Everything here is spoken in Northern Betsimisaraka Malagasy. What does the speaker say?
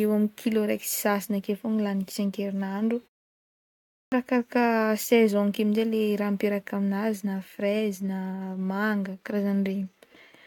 eo aminy kilo araiky sy sasany akeo fogna lagniko isankerinandro fa arakaraka saison akeo amzay le raha ampiaraka amnazy na frezy na manga, karazany regny